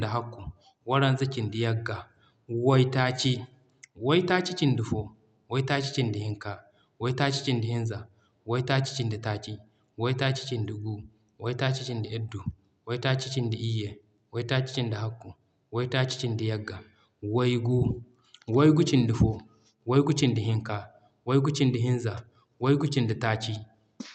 hakku, waranza cindi yagga, waytaaci. Waytaaci cindi fo, waytaaci cindi hinka, waytaaci cindi hinza, waytaaci cindi taaci, waytaaci cindi gu, waytaaci cindi iddu, waytaaci cindi iyye, waytaaci cindi hakku, waytaaci yagga, waygu. Waygu cindi fo, waygu cindi hinka, waygu cindi hinza, waygu cindi taaci.